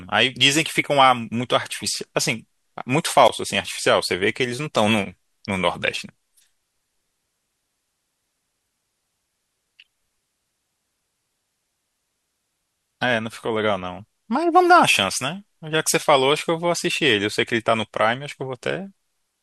Aí dizem que fica um ar muito artificial, assim, muito falso, assim, artificial. Você vê que eles não estão no, no Nordeste, né? É, não ficou legal não. Mas vamos dar uma chance, né? Já que você falou, acho que eu vou assistir ele. Eu sei que ele tá no Prime, acho que eu vou até